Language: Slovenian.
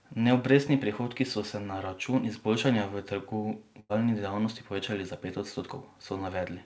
Neobrestni prihodki so se na račun izboljšanja v trgovalni dejavnosti povečali za pet odstotkov, so navedli.